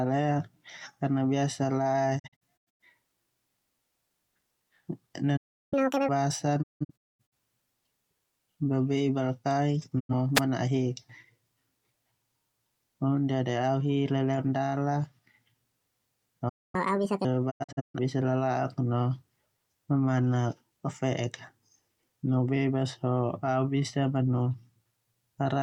dala ia karna biasa lae dala manu kebebasan, babe'i balkaik manaahik, karn Au hi kebebasan ho au bisa lala'ok lo mamank fe'ek no bebas boema ah bisa manu